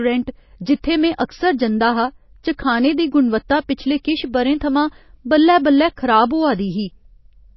Restaurant जित्थै में अकसर जंदा हा, च खाने दी गुणवत्ता पिछले किश ब'रें थमां बल्लै बल्लै खराब होआ दी ही।